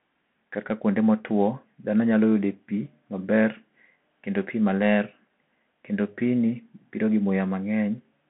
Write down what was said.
Kaka kuonde motwo dhano nyalo yude pi maber kendo pi maler kendo pigni biro gi muya mang'eny.